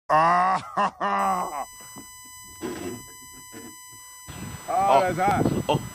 Ah! Oh, oh, that's hot. Oh.